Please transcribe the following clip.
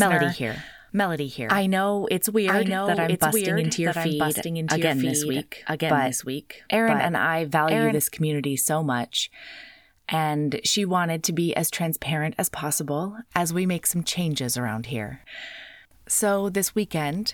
listener, Melody here. I know it's weird that I'm busting into your feed again this week, but Erin and I value this community so much, and she wanted to be as transparent as possible as we make some changes around here. So this weekend,